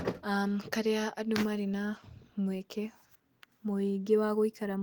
karĩa andũ marĩ na mũeke mũingĩ wa gũikara